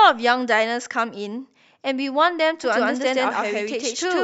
of young diners come in and we want them to understand our heritage too